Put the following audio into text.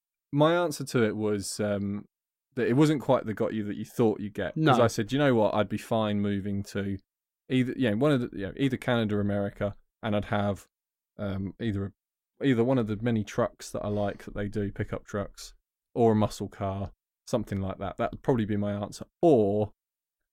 my answer to it was um, that it wasn't quite the got you that you thought you would get. Because no. I said, you know what, I'd be fine moving to either you know, one of the you know, either Canada or America, and I'd have um, either either one of the many trucks that I like that they do pickup trucks or a muscle car, something like that. That would probably be my answer. Or,